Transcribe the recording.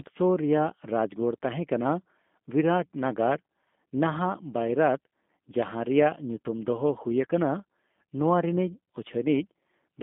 ᱢᱚᱫᱥᱚ ᱨᱮᱭᱟᱜ ᱨᱟᱡᱜᱟᱲ ᱛᱟᱦᱮ ᱠᱟᱱᱟ ᱵᱤᱨᱟᱴᱱᱟᱜᱟᱨ (ᱱᱟᱦᱟᱜ ᱵᱟᱹᱭᱨᱟᱛ), ᱡᱟᱦᱟ ᱨᱮᱭᱟᱜ ᱧᱩᱛᱩᱢ ᱫᱚᱦᱚ ᱦᱩᱭ ᱟᱠᱟᱱᱟ ᱱᱚᱣᱟ ᱨᱮᱱᱤᱡ ᱩᱪᱷᱟᱹᱱᱤᱡ